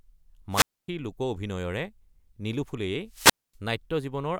লোক অভিনয়ৰে নীলু ফুলে-এ নাট্য জীৱনৰ